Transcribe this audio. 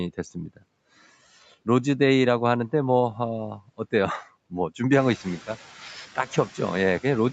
됐습니다. 로즈데이라고 하는데 뭐 어, 어때요? 뭐 준비한 거 있습니까? 딱히 없죠. 예, 그냥